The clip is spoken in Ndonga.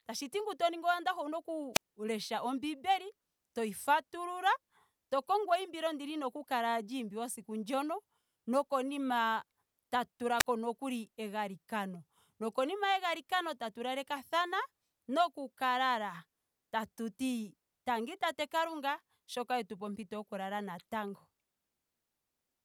tashiti ngu to ningi owandaha ouna oku lesha ombiimbeli. toyi fatulula. to kongo eimbilo ndi lina oku kala lya imbiwa esiku ndyono. nokonima. tatu tulako nokuli egalikano. Nokonima yegalikano tatu lalekathana noku ka lala. Tatuti tangi tate kalunga sho wetu pe ompito yoku lala natango.